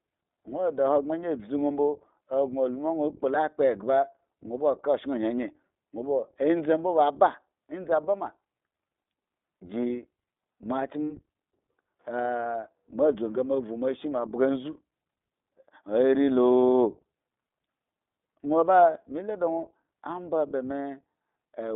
dwo da hogbren anyi mbzi ŋwo mbo a gŋo lu ma a ŋwo kpolo akpa eghba ŋwo ba ka oshen nyenyen ŋwombo adzi mbo abab adzi ba ma ngyi moa rii lo ŋwo ba me lu doŋ amba ba me a